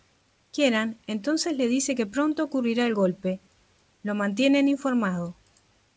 Kieran entonces le dice que pronto ocurrirá el golpe; lo mantienen informado.